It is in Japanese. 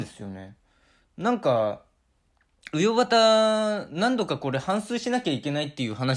ですよね。なんか、うよばた、何度かこれ反数しなきゃいけないっていう話